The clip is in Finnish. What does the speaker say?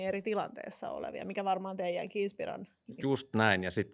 eri tilanteessa olevia, mikä varmaan teidänkin inspiran. Niin Just näin, ja sitten